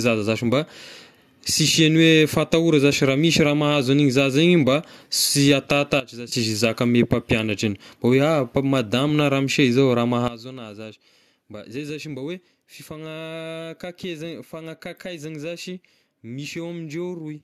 zaza zashy mba sy hisian'ny hoe fatahora zashy raha misy raha mahazo an'igny zaza igny mba sy hatahatahotra zashy izy hizaka ame mpampianatra agny, mba hoe ah mpa- madama na ramose zao raha mahazo agnahy zashy, mba zay zashy mba hoe fifanakakeza fanakakaizagny zashy misy eo amindreo roy.